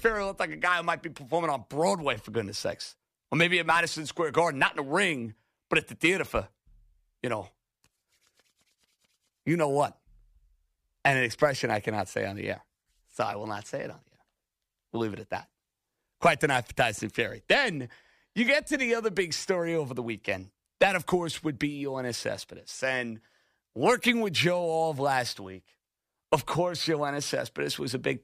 Fury looked like a guy who might be performing on Broadway, for goodness sakes. Or maybe at Madison Square Garden, not in the ring, but at the theater for, you know, you know what and an expression I cannot say on the air. So I will not say it on the air. We'll leave it at that. Quite an appetizing fairy. Then you get to the other big story over the weekend. That, of course, would be Yoenis Cespedes. And working with Joe all of last week, of course, Yoenis Cespedes was a big